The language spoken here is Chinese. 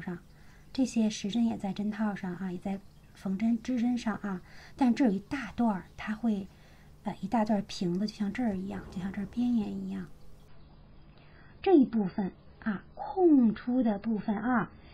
上，这些时针也在针套上啊，也在缝针织针上啊，但这有一大段，它会呃一大段平的，就像这儿一样，就像这边沿一样，这一部分啊空出的部分啊，